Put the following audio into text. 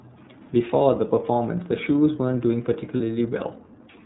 before the performance the shoes weren't doing particularly well